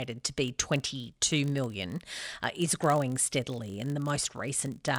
to be 22 million, uh, is growing steadily. And the most recent data